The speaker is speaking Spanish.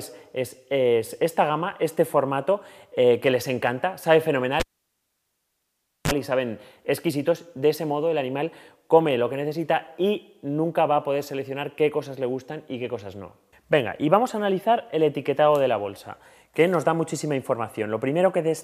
es, esta gama, este formato eh, que les encanta, sabe fenomenal, y saben exquisitos, de ese modo el animal come lo que necesita y nunca va a poder seleccionar qué cosas le gustan y qué cosas no. Venga, y vamos a analizar el etiquetado de la bolsa, que nos da muchísima información. Lo primero que